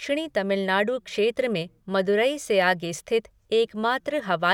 दक्षिणी तमिलनाडु क्षेत्र में मदुरई से आगे स्थित एकमात्र हवाई